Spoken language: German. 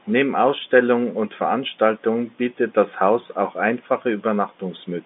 Neben Ausstellungen und Veranstaltungen bietet das Haus auch einfache Übernachtungsmöglichkeiten.